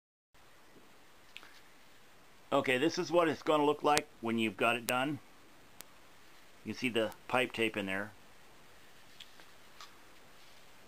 Okay, this is what it's going to look like when you've got it done. You see the pipe tape in there.